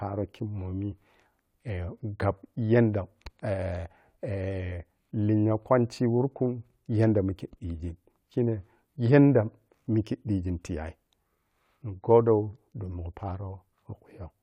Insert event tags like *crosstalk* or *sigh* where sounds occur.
paro khe mommi eh. gab yadda *hesitation* lenya kuma wurkun yando mikhe ɓigin khin yanda mikhe ɓigin tiya ni godon damugho paro wohkhuyoh.